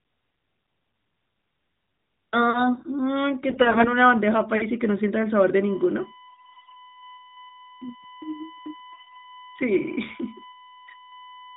Ajá, que te hagan una bandeja paisa y que no sientas el sabor de ninguno. Sí.